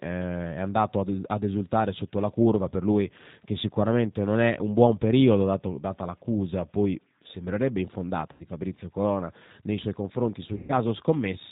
è andato ad, ad, esultare sotto la curva per lui che sicuramente non è un buon periodo dato, data l'accusa poi sembrerebbe infondata Fabrizio Corona nei suoi confronti sul caso scommesse,